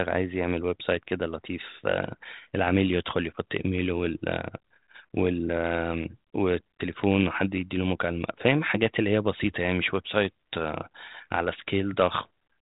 عايز يعمل ويب سايت كده لطيف آه، العميل يدخل يحط إيميله وال وال آم، والتليفون وحد يديله مكالمة فاهم حاجات اللي هي بسيطة يعني مش ويب سايت آه، على سكيل ضخم